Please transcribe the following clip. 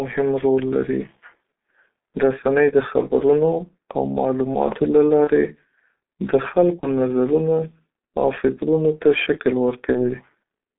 مهم رول لري. رسنۍ د خبرونو او معلوماتو له لارې د خلکو نظرونو او فکرونو ته شکل ورکوي.